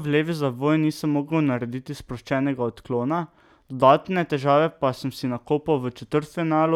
v levi zavoj nisem mogel narediti sproščenega odklona, dodatne težave pa sem si nakopal v četrtfinalu,